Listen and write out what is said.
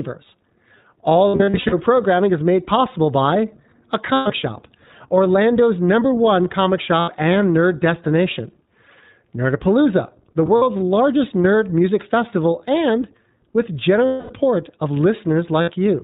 multiverse. All Nerdy Show programming is made possible by a comic shop, Orlando's number one comic shop and nerd destination. Nerdapalooza, the world's largest nerd music festival, and with generous support of listeners like you.